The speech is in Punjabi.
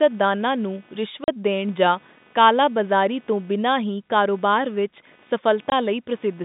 ਸਿਆਸਤਦਾਨਾਂ ਨੂੰ ਰਿਸ਼ਵਤ ਦੇਣ ਜਾਂ ਕਾਲਾ ਬਜ਼ਾਰੀ ਤੋਂ ਬਿਨਾਂ ਹੀ ਕਾਰੋਬਾਰ ਵਿੱਚ ਸਫਲਤਾ ਲਈ ਪ੍ਰਸਿੱਧ